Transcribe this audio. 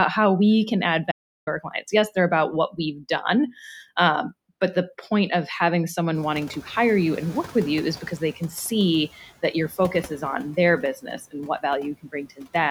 how we can add our clients yes they're about what we've done um, but the point of having someone wanting to hire you and work with you is because they can see that your focus is on their business and what value you can bring to